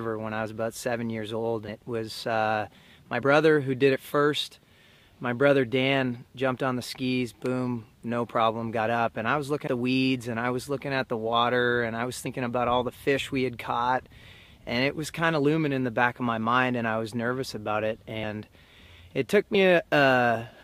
when I was about seven years old, it was uh, my brother who did it first. My brother Dan jumped on the skis, boom, no problem, got up. And I was looking the weeds and I was looking at the water and I was thinking about all the fish we had caught. And it was kind of looming in the back of my mind and I was nervous about it. And it took me a, a